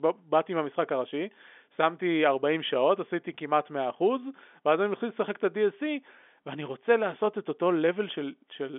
באתי עם המשחק הראשי, שמתי 40 שעות, עשיתי כמעט 100%, ואז אני מתחיל לשחק את ה dsc ואני רוצה לעשות את אותו level של, של